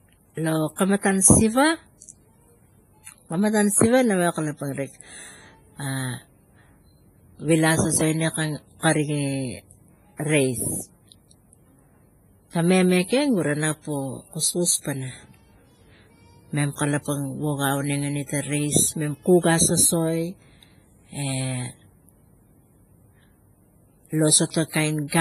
Lo kamatan siva, kamatan siva nak veko kalapang vila asoso soani kari e reis kkamem ekeng mem kuskus pana mem kalapang wog tegeni tang reis mem kuk asoi e lo sota lain